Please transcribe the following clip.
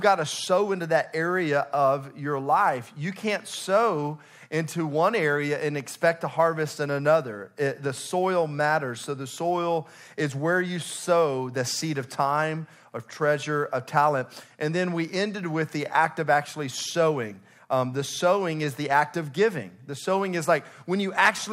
got to sow into that area of your life. You can't sow into one area and expect to harvest in another. It, the soil matters. So the soil is where you sow the seed of time, of treasure, of talent. And then we ended with the act of actually sowing. Um, the sowing is the act of giving. The sowing is like when you actually